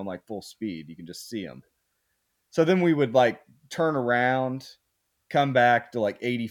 like full speed you can just see them. So then we would like turn around, come back to like 80